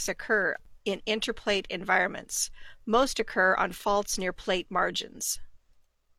occur in intraplate environments; most occur on faults near plate margins.